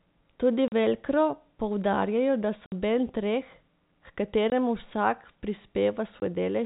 Tudi Velkro poudarjajo, da so bend treh, h kateremu vsak prispeva svoj delež,